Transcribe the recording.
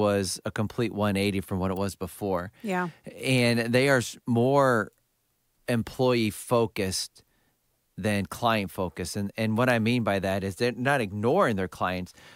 was a complete 180 from what it was before. Yeah. And they are more employee focused than client focused. And and what I mean by that is they're not ignoring their clients,